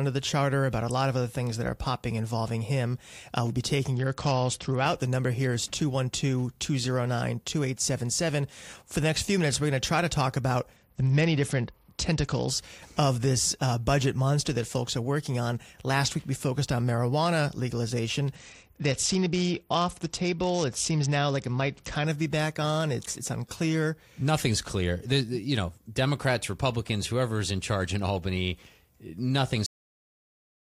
under the charter, about a lot of other things that are popping involving him. Uh, we'll be taking your calls throughout. The number here is 212 209 2877. For the next few minutes, we're going to try to talk about the many different tentacles of this uh, budget monster that folks are working on. Last week we focused on marijuana legalization. That seemed to be off the table. It seems now like it might kind of be back on. It's it's unclear. Nothing's clear. The, the, you know, Democrats, Republicans, whoever's in charge in Albany, nothing's